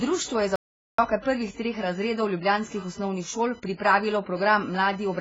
Društvo je za otroke prvih treh razredov ljubljanskih osnovnih šol pripravilo program Mladi